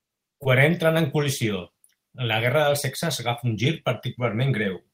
Quan entren en col·lisió, la guerra dels sexes agafa un gir particularment greu.